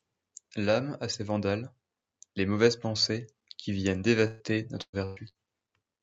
L’âme a ses vandales, les mauvaises pensées, qui viennent dévaster notre vertu.